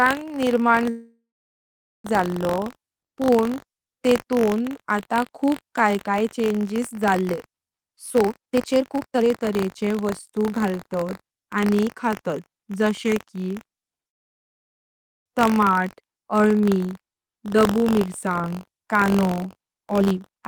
निर्मान झालो पंश तेतून आता खूप काई काई चेंजेस जालेत सो तेचेर खूब तारे तारे चे वस्तु घालतात आनी खातात जशे की टमाटो, आलमी, ढाबु मिरसांग, कानो, ऑलिव्ह